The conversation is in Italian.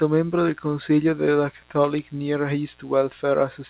membro del consiglio della Catholic Near East Welfare